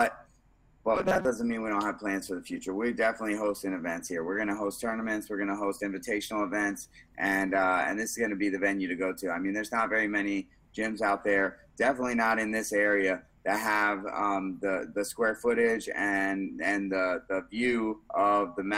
but but that doesn't mean we don't have plans for the future. We're definitely hosting events here. We're going to host tournaments. We're going to host invitational events, and uh, and this is going to be the venue to go to. I mean, there's not very many gyms out there. Definitely not in this area that have um, the the square footage and and the the view of the